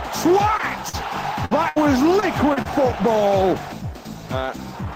Twat! That was liquid football! Uh,